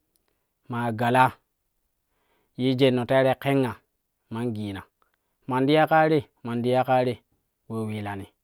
maa galaa ye jorno tere kenga man gina, manti ya kaa te manti ya kaate ule milani